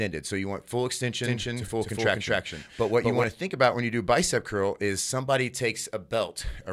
So you want full extension to full contraction. But what you want to think about when you do bicep curl is somebody takes a belt